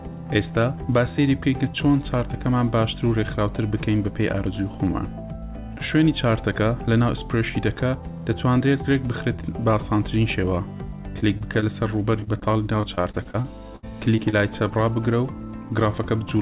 ئێستا باسێری بکەین کە چۆن چارتەکەمان باشتر و ڕێکخراوتر بکەین بە پێی ئارزوی خۆمان شوێنی چارتەکە لە ناو سپرشی دەکە دەتواندرێت گرێک بخرێت باسانترین شێوە کلیک بکە لەسەر ڕوبەری بەتاڵی ناو چارتەکە کلیکی لای چەبڕا بگرە و گرافەکە بجوڵێنە